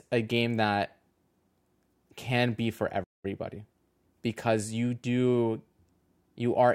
a game that can be for everybody because you do you are